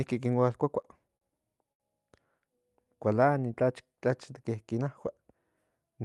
kin hual kuakua kualania tlacha ke kin ajua